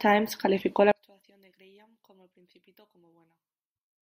Times calificó la actuación de Graham como el Principito como buena.